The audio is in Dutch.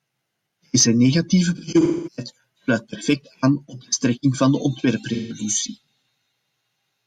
Deze negatieve prioriteit sluit perfect aan op de strekking van de ontwerpresolutie.